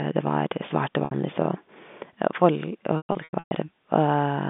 Det var svært uvanlig, så og fol og folket var